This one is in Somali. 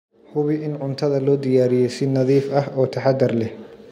Hubi in cuntada loo diyaariyey si nadiif ah oo taxadar leh.